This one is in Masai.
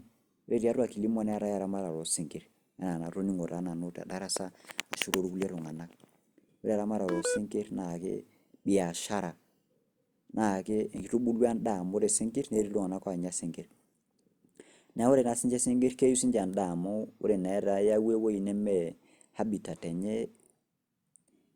ore tiatua kilimo neetai eramatare oosinkirr naa enatoning'o taa nanu te darasa ashu toolkulie tung'ana. Ore eramatare oosinkirr naake biashara naakee eitubulu endaa amu ore sinkirr netii iltung'ana oonya sinkirr. Neaku ore taa siinche sinkirr keyou siinche endaa amuu ore etaa iyauwa ewuei nemee habitat enye